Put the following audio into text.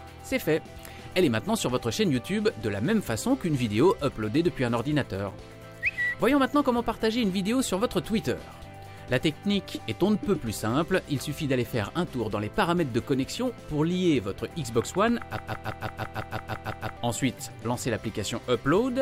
c'est fait Elle est maintenant sur votre chaîne YouTube de la même façon qu'une vidéo uploadée depuis un ordinateur. Voyons maintenant comment partager une vidéo sur votre Twitter. La technique est on ne peut plus simple, il suffit d'aller faire un tour dans les paramètres de connexion pour lier votre Xbox One à Ensuite, lancez l'application Upload,